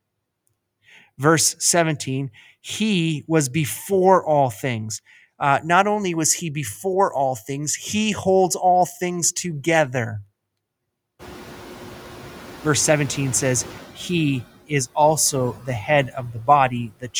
Verse 17, he was before all things. Uh, not only was he before all things, he holds all things together. Verse 17 says, He is also the head of the body, the